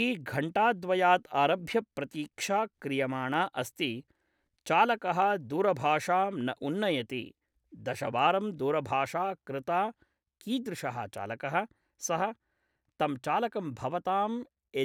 घण्टाद्वयात् आरभ्य प्रतीक्षा क्रियमाणा अस्ति चालकः दूरभाषां न उन्नयति दशवारं दूरभाषा कृता कीदृशः चालकः सः तं चालकं भवताम्